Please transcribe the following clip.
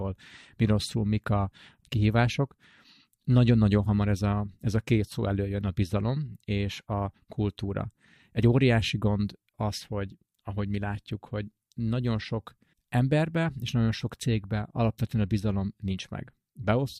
jól, mi rosszul, mik a kihívások nagyon-nagyon hamar ez a, ez a két szó előjön a bizalom és a kultúra. Egy óriási gond az, hogy ahogy mi látjuk, hogy nagyon sok emberbe és nagyon sok cégbe alapvetően a bizalom nincs meg. Beosztott